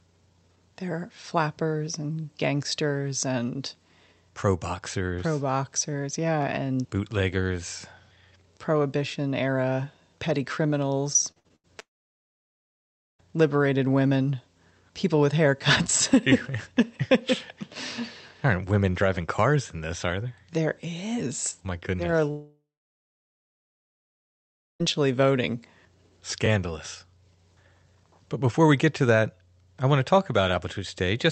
There are flappers and gangsters and pro boxers. Pro boxers, yeah, and bootleggers, prohibition era petty criminals, liberated women, people with haircuts. Aren't women driving cars in this, are there? There is. Oh my goodness. There are potentially voting. Scandalous. But before we get to that, I want to talk about Albatwitch Day just